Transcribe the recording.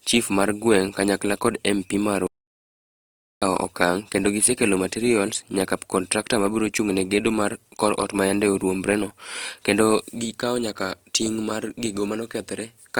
chif mar gweng' kanyakla kod MP marwa gisekawo okang' kendo gisekelo materials nyaka contractor mabro chung' ne gedo mar ot mayande oruombre no kendo gikawo nyaka ting' mar gogo manokethre